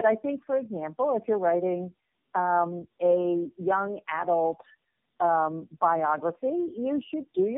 I think, for example, if you're writing um, a young adult um, biography, you should do your